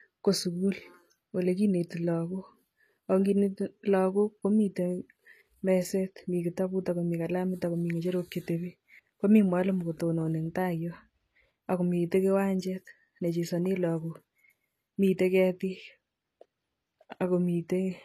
ko sukul olekinetii lagook ak inginetii lagook ko miten meset miten kitabut ak ko Mii kalamit ak ko Mii ngecherok cheteben ko mii konetindet kotelelii en taa ak ko miten wanjet ne chesonen lagook miten ketik ak ko miten